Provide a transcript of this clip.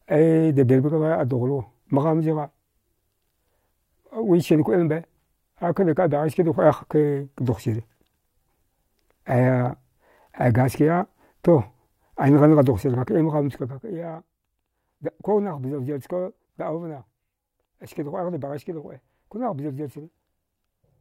Aya dabirbagha a dughruwa mgham zigha wiskida kwilba akada ka baghich skida huɗe ahakiy dughsire aya gaskiya to aya nghangha duhsir kakiya mghamchka kak iya da kunah bza vgirrchka da auvana siga huɗe aghda baghich skidahuɗe kunah bza vgirr chana